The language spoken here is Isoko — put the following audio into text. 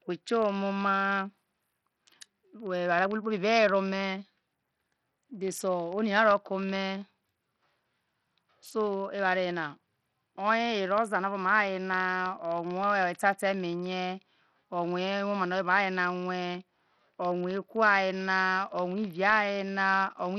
whe jeho ome oma whe eware ra kpobi kpodi be were ome dhese oni ra ro ko me so eware ye na oye owere oza na evao oma aye na o rue eta taeme ye orie ewoma no ojo evao aye na rue ive aye na are